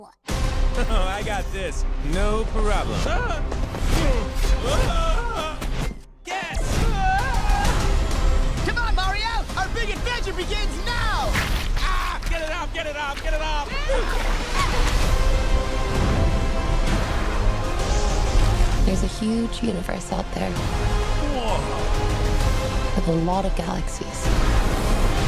oh, I got this. No problem. adventure begins now! Ah! Get it off! Get it off! Get it off! There's a huge universe out there. Whoa. With a lot of galaxies.